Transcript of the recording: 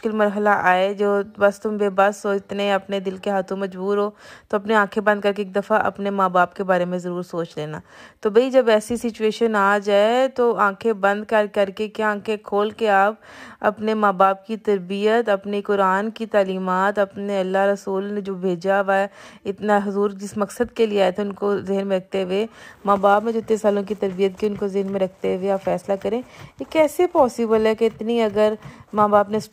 मरहला आए जो बस तुम बेबस हो इतने अपने दिल के हाथों मजबूर हो तो अपने आंखें बंद करके एक दफ़ा अपने माँ बाप के बारे में ज़रूर सोच लेना तो भाई जब ऐसी सिचुएशन आ जाए तो आंखें बंद कर करके क्या आंखें खोल के आप अपने माँ बाप की तरबियत अपने कुरान की तलीमत अपने अल्लाह रसूल ने जो भेजा हुआ है इतना हजूर जिस मकसद के लिए आए थे उनको जहन में रखते हुए माँ बाप ने जितने सालों की तरबियत की उनको जहन में रखते हुए आप फैसला करें ये कैसे पॉसिबल है कि इतनी अगर माँ बाप ने स्ट्रॉ